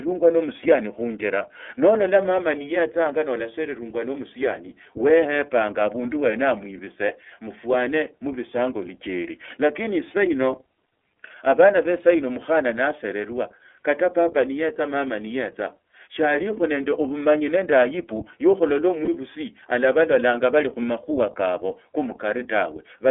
no musiani wehipanga abandu bwena yaho muibitse murwane mubisanga lucheri lakini isa ino abana ba sahino mukhana nasarerwa kata papa niyetsa mama niyetsa shialikhu nende obumanyi nende ayibu yakhulola mwibusi olabalolanga bali khumakhiba kabo kumukari tawe